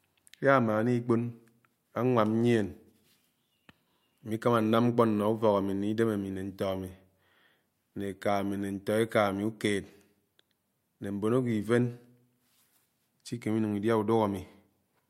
àlàmaná ikpõn ánwám nýieñ ami uama nam nkpo nnọ ùfọk ami, ne idém ami né ñtọ ami ne ekámi ne ntọ ekami ùkeñd, né mbin ag̱wo ifèn sikémé, inúng idia uduk ami